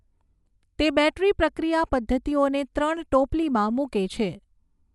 તે બૅટરી પ્રક્રિયા પદ્ધતિઓને ત્રણ ટોપલીમાં મૂકે છે